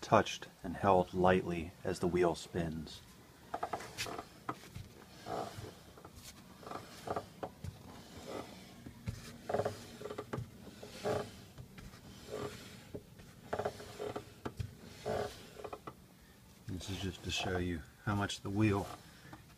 touched and held lightly as the wheel spins. This is just to show you how much the wheel